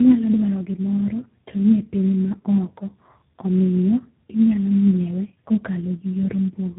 Inyalo dwaro gimoro to nie piny maoko. Omiyo inyalo nyiewe kokalo gi yor mbui.